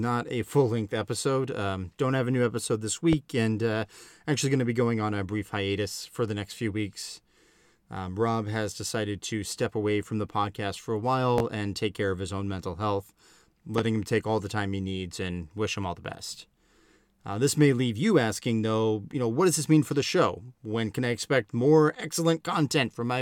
not a full length episode. Um, don't have a new episode this week, and uh, actually going to be going on a brief hiatus for the next few weeks. Um, Rob has decided to step away from the podcast for a while and take care of his own mental health, letting him take all the time he needs and wish him all the best. Uh, this may leave you asking, though, you know, what does this mean for the show? When can I expect more excellent content from my